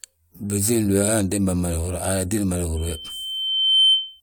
Blúŧi hiinde, he antiimba maa hhúra Haala tídi mada húri we.